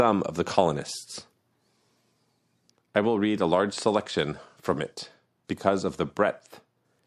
some of the colonists. I will read a large selection from it because of the breadth